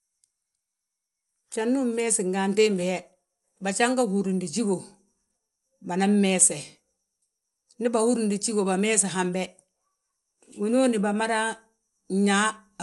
Jandu unmeesi nga antimbi he, bajanga húrindi jígo, banan meese. Ndi bahúrndi jígo, bameese hambe, winooni bamadan yaa, a